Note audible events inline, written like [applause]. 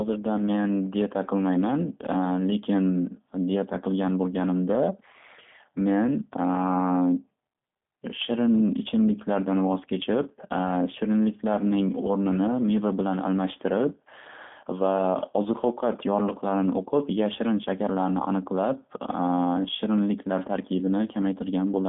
Xozirda men dieta qilmayman [hesitation] lekin dieta qilgan bo'lganimda men [hesitation] shirin ichimliklardan vos kechib [hesitation] shirinliklarning o'rnini meva bilan almashtirib va oziq ovqat yorliqlarini o'qib yashirin shakarlarni aniqlab [hesitation] shirinliklar tarkibini kamaytirgan bo'lar